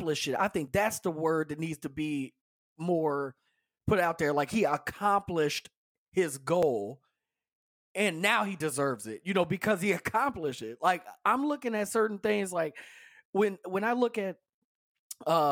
it, I think that's the word that needs to be more put out there. Like he accomplished his goal and now he deserves it, you know, because he accomplished it. Like I'm looking at certain things like when when I look at uh,